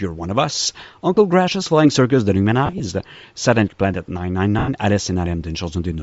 You're One of Us, Uncle Grash's Flying Circus The Humanized, Satanic Planet 999, Alice in Ireland, Une